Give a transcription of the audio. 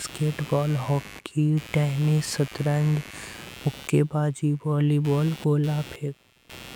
Basket ball, hockey शतरंज। मुक्केबाजी, volleyball गोला फेक